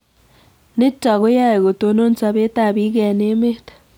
Nitok ko yae kotonon sobet ab piik eng emet